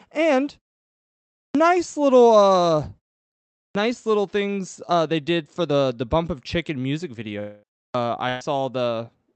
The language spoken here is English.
And nice little uh nice little things uh they did for the the Bump of Chicken music video. Uh, I saw the